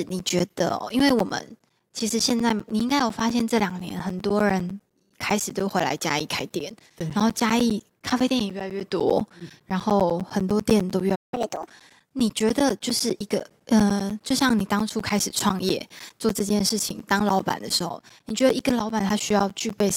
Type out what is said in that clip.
你觉得，因为我们。其实现在你应该有发现，这两年很多人开始都回来嘉义开店，对，然后嘉义咖啡店也越来越多，然后很多店都越来越多。你觉得就是一个呃，就像你当初开始创业做这件事情、当老板的时候，你觉得一个老板他需要具备什